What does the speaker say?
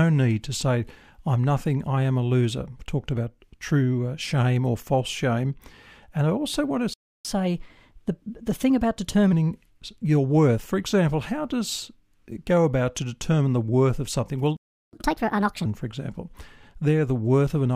need to say, I'm nothing, I am a loser. We talked about true uh, shame or false shame. And I also want to say the, the thing about determining your worth. For example, how does go about to determine the worth of something. Well, take for an auction, for example. There, the worth of an